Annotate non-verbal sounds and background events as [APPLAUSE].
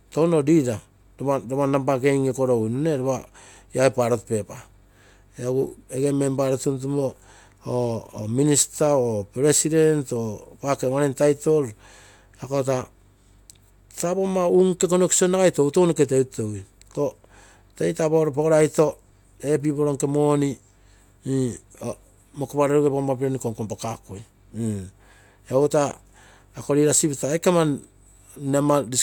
Lopa namba game ee koro uro lai ballot paper. Egu ege member ere tuntumo, president or prime minister or pake entitle, akogo taa taa posomma unke connection nagai tounoke toi teuteui [UNINTELLIGIBLE] ee pipol nke money mokoparei ere pogomma plan konknopakui. Egu taa ako leadership taa aike nne ama